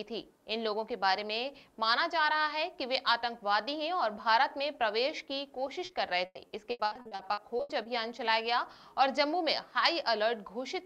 थी इन लोगों के बारे में माना जा रहा है कि वे आतंकवादी हैं और भारत में प्रवेश की कोशिश कर रहे थे इसके बाद व्यापक खोज अभियान चलाया गया और जम्मू में हाई अलर्ट घोषित